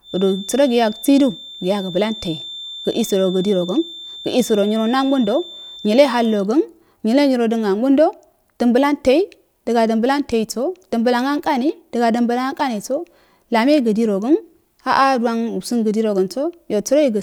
sərogi yaksidu yago blak tei ga ubaro gidiragən gə isəro nyiro nangwal a nyinde hallogən nyile dən agundo dəri blan tei dəga blan teiso dan blan ankare dan blan ankanso lane gidiro gən a a duwan san gidi